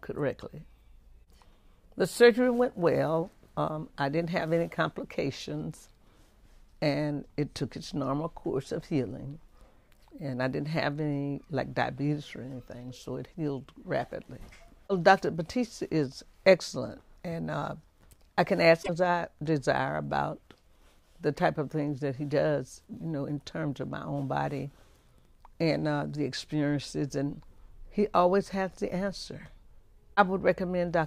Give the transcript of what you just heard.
correctly. The surgery went well. Um, I didn't have any complications, and it took its normal course of healing. And I didn't have any like diabetes or anything, so it healed rapidly. Dr. Bautista is excellent, and uh, I can ask I desire about the type of things that he does, you know, in terms of my own body and uh, the experiences, and he always has the answer. I would recommend Dr.